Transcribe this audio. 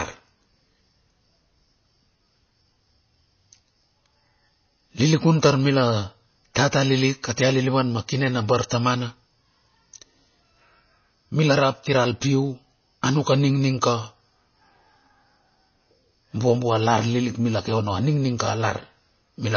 Lilikun tar mila tata liklik atia lilivan ma kine na bartamana, mila rap iral piu, anuk a ningning ka, buabua lar lilik mila ke ona a ningning ka lar, mila